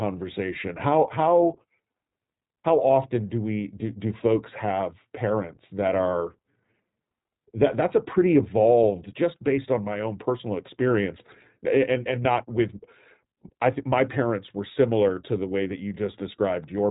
conversation. How how how often do we do, do folks have parents that are that that's a pretty evolved, just based on my own personal experience, and and not with I think my parents were similar to the way that you just described your